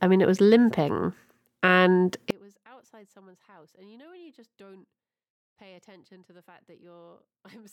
I mean, it was limping and it was outside someone's house. And you know, when you just don't pay attention to the fact that you're I'm